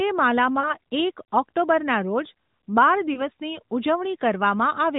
ગ્વાટેમાલામાં એક ઓક્ટોબરના રોજ બાળ દિવસની ઉજવણી કરવામાં આવે